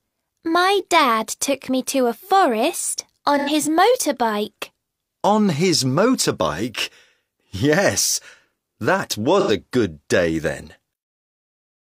My dad took me to a forest on his motorbike. On his motorbike? Yes, that was a good day then.